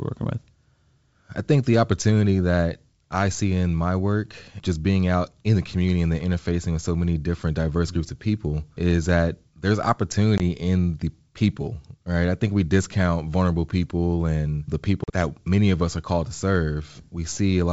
working with? I think the opportunity that I see in my work, just being out in the community and the interfacing with so many different diverse groups of people, is that there's opportunity in the people, right? I think we discount vulnerable people and the people that many of us are called to serve. We see a